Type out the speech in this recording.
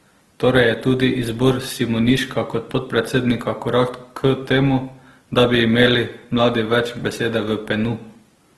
Torej je tudi izbor Simoniška kot podpredsednika korak k temu, da bi imeli mladi več besede v Penu?